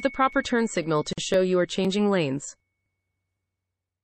the proper turn signal to show you are changing lanes.